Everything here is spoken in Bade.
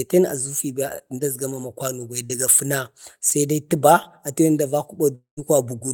daten azu fi kwaya əmda əzgama kwanu bai, daga fəna saidai təba, atiye əmda va kubadu kwaya, əmda akuba